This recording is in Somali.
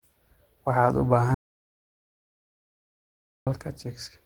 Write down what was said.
Waxaad u baahan tallaalka chicks.